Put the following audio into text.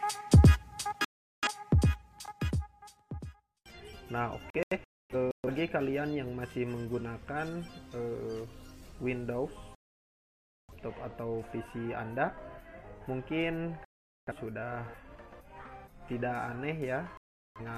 Nah, oke, okay. uh, eh, bagi kalian yang masih menggunakan uh, Windows laptop atau PC Anda, mungkin sudah tidak aneh ya